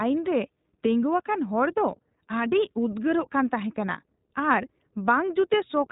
line ᱨᱮ ᱛᱮᱸᱜᱚᱣᱟᱠᱟᱱ ᱦᱚᱲ ᱫᱚ ᱟᱹᱰᱤᱭ ᱩᱫᱜᱟᱹᱨᱚᱜ ᱠᱟᱱ ᱛᱟᱦᱮᱠᱟᱱᱟ ᱟᱨ ᱵᱟᱝ ᱡᱩᱛᱮ ᱥᱚ